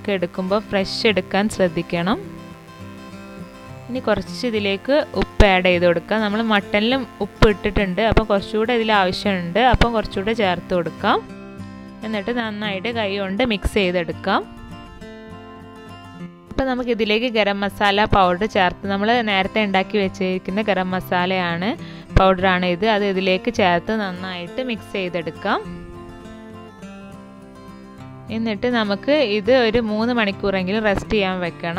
എടുക്കുമ്പോൾ ഫ്രഷ് എടുക്കാൻ ശ്രദ്ധിക്കണം ഇനി കുറച്ച് ഇതിലേക്ക് ഉപ്പ് ആഡ് ചെയ്ത് കൊടുക്കാം നമ്മൾ മട്ടനിലും ഉപ്പ് ഇട്ടിട്ടുണ്ട് അപ്പോൾ കുറച്ചുകൂടെ ഇതിൽ ആവശ്യമുണ്ട് അപ്പം കുറച്ചുകൂടെ ചേർത്ത് കൊടുക്കാം എന്നിട്ട് നന്നായിട്ട് കൈ കൊണ്ട് മിക്സ് ചെയ്തെടുക്കാം അപ്പോൾ നമുക്ക് ഇതിലേക്ക് ഗരം മസാല പൗഡർ ചേർത്ത് നമ്മൾ നേരത്തെ ഉണ്ടാക്കി വെച്ചിരിക്കുന്ന ഗരം മസാലയാണ് പൗഡറാണ് ഇത് അത് ഇതിലേക്ക് ചേർത്ത് നന്നായിട്ട് മിക്സ് ചെയ്തെടുക്കാം എന്നിട്ട് നമുക്ക് ഇത് ഒരു മൂന്ന് മണിക്കൂറെങ്കിലും റെസ്റ്റ് ചെയ്യാൻ വെക്കണം